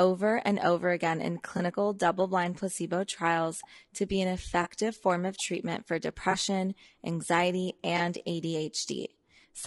over and over again in clinical double blind placebo trials to be an effective form of treatment for depression, anxiety, and ADHD.